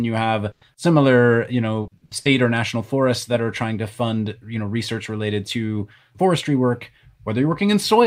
you have similar you know state or national forests that are trying to fund you know research related to forestry work whether you're working in soils